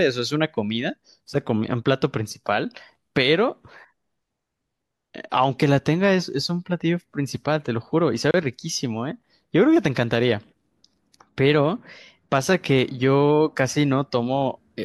eso es una comida, es una comi- un plato principal, pero eh, aunque la tenga, es, es un platillo principal, te lo juro, y sabe riquísimo, ¿eh? Yo creo que te encantaría. Pero pasa que yo casi no tomo, eh,